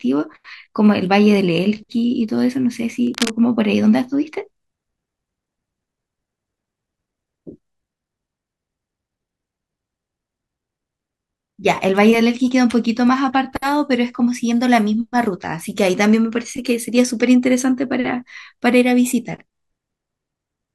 como el Valle del Elqui y todo eso. No sé si fue como por ahí donde estuviste. Ya, el Valle del Elqui queda un poquito más apartado, pero es como siguiendo la misma ruta, así que ahí también me parece que sería súper interesante para, para ir a visitar.